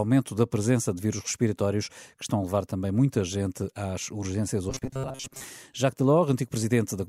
aumento da presença de vírus respiratórios que estão a levar também muita gente às urgências hospitalares. Jacques Delors, antigo presidente da